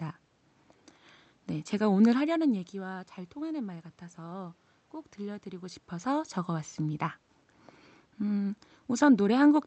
한다. 네, 제가 오늘 하려는 얘기와 잘 통하는 말 같아서 꼭 들려드리고 싶어서 적어왔습니다. 음, 우선 노래 한 곡